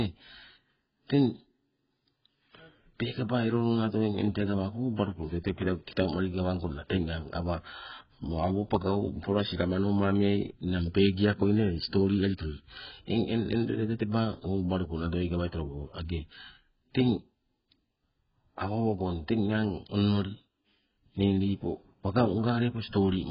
nee. Teng peekaba elo loo nadoi eng tee gawako owabaluko tee kitau malili gawangkonna teng aang awa awo pangau upola silamano mamiai ninang pegiakoi nee stoli alili tolo, eng- eng loida tee teba owabaluko nadoi gawaitoloko age. Teng awa owagong teng aang onoli nii lepo pangaunga lepo stoli